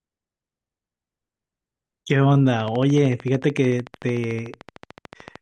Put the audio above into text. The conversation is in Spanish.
¿Qué onda? Oye, fíjate que te,